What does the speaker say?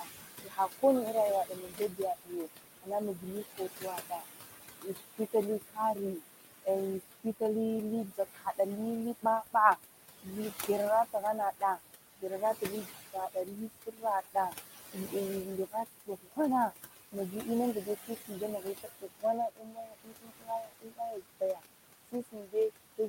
hakonu unrayawede mun birthday yaduwo anamagi lihatu wada sukwitli kare sukwitli jakada lili pabpa ligyararata hangliadali dzuvada surada un nughata dughwana magi inundo dai sunsuni dughwani danughita dughwana un aya dzugwaya sunsuni dai dazutamow